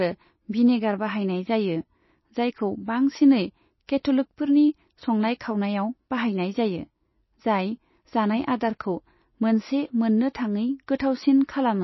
आरो भिनेगार बाहायनाय जायो, जायखौ बांसिनै केथ'लिकफोरनि संनाय खावनायाव बाहायनाय जायो, जाय जानाय आदारखौ मोनसे मोननो थाङै गोथावसिन खालामो।